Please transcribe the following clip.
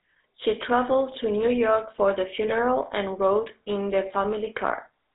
She traveled to New York for the funeral and rode in the family car.